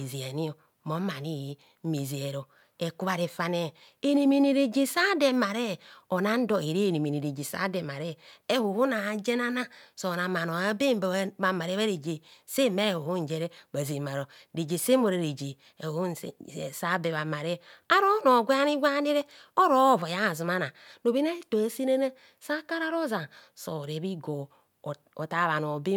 eze ani mom anie mme ze ero ekubha refane enemene reje sa do emare onando ere nemene reje sa dor emare ehuhun aje nana sona bhano aben ba bhamare bha reje sen bhehuhun jere bhazen bharo rejesem ora reje ehuhu sa be bhamare orono gwani gwanire orovoi azumana robhen a eto asenana sakara rozan so reb igor otar bhanor bem